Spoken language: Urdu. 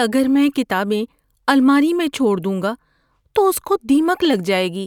اگر میں کتابیں الماری میں چھوڑ دوں گا تو اس کو دیمک لگ جائے گی۔